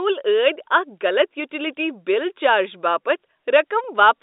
ٲدی اکہ غلط utility bill charge باپت رقم